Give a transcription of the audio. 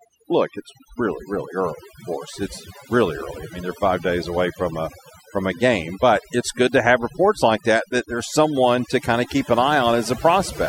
look, it's really, really early, of course. It's really early. I mean, they're five days away from a – from a game. But it's good to have reports like that that there's someone to kind of keep an eye on as a prospect.